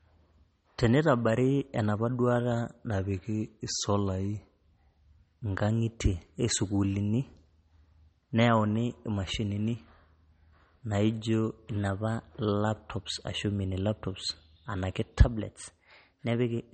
Teneitabari enapa duata napiki solaii inkang'itie, esukulini neyauni emashinini naijo napa laptops ashu emee ninye laptops anaake tablets nepiki